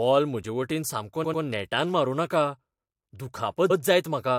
Ball म्हजे वटेन सामको नेटान मारूं नाका. दुखापत जायत म्हाका.